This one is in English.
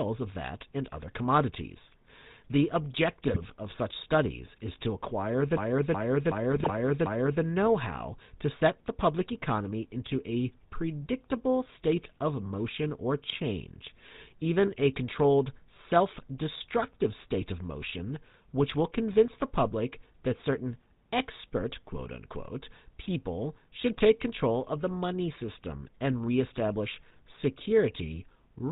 of that and other commodities. The objective of such studies is to acquire the know how to set the public economy into a predictable state of motion or change, even a controlled self destructive state of motion, which will convince the public that certain expert, quote unquote, people should take control of the money system and reestablish security